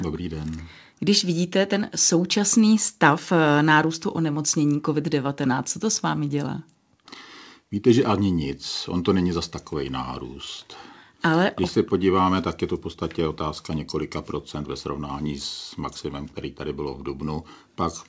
Dobrý den. Když vidíte ten současný stav eh, nárůstu onemocnění COVID-19, co to s vámi dělá? Víte, že ani nic. On to není zas takový nárůst. Ale... Když se podíváme, tak je to v podstatě otázka několika procent ve srovnání s maximem, který tady bylo v Dubnu. Pak